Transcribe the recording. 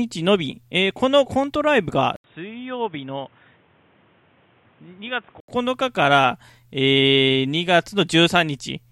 日のみ、えー、このコントライブが水曜日の2月9日から、えー、2月の13日